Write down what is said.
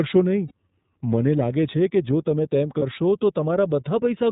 કરશો નહીં. મને લાગે છે કે જો તમે તેમ કરશો, તો તમે તમારા બધા પૈસા